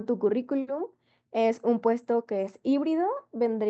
tu currículum, es un puesto que es híbrido. Vendrías